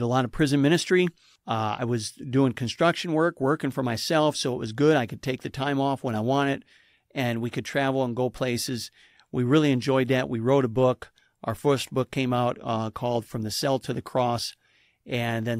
a lot of prison ministry. Uh, I was doing construction work, working for myself, so it was good. I could take the time off when I wanted, and we could travel and go places. We really enjoyed that. We wrote a book our first book came out uh, called From the Cell to the Cross. And then